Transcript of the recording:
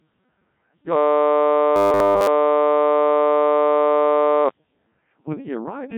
When he arrived